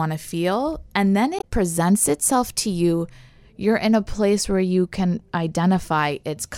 want to feel and then it presents itself to you you're in a place where you can identify it's